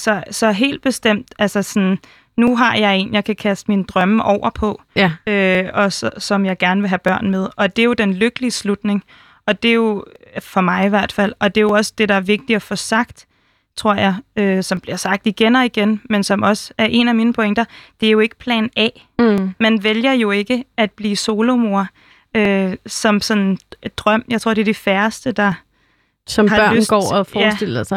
så, så helt bestemt, altså sådan, nu har jeg en, jeg kan kaste mine drømme over på, ja. øh, og så, som jeg gerne vil have børn med. Og det er jo den lykkelige slutning, og det er jo, for mig i hvert fald, og det er jo også det, der er vigtigt at få sagt, tror jeg, øh, som bliver sagt igen og igen, men som også er en af mine pointer, det er jo ikke plan A. Mm. Man vælger jo ikke at blive solomor øh, som sådan et drøm. Jeg tror, det er de færreste, der som har børn lyst. går og forestiller ja. sig,